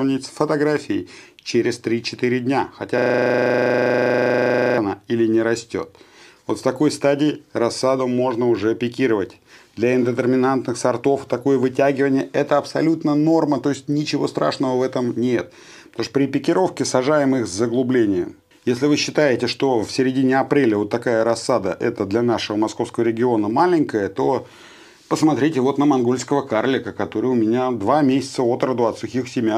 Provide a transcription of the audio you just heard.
сравнить с фотографией через 3-4 дня, хотя она или не растет. Вот в такой стадии рассаду можно уже пикировать. Для индетерминантных сортов такое вытягивание – это абсолютно норма, то есть ничего страшного в этом нет. Потому что при пикировке сажаем их с заглублением. Если вы считаете, что в середине апреля вот такая рассада – это для нашего московского региона маленькая, то Посмотрите вот на монгольского карлика, который у меня два месяца от роду от сухих семян,